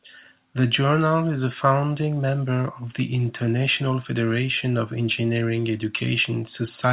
The journal is a founding member of the International Federation of Engineering Education